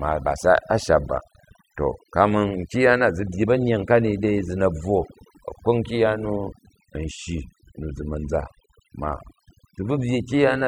ma ba se a shap ba. To kamin nkyang ya na zi byyi ba̱nyying kani dei zi na̱ bvwo, a̱kpok nkpang ya wu a̱n shyi nu zi ina za ma zi bvn byyi kyang-ya na,